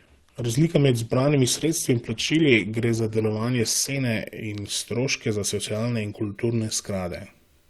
Razlika med zbranimi sredstvi in plačili gre za delovanje Sene in stroške za socialne in kulturne sklade.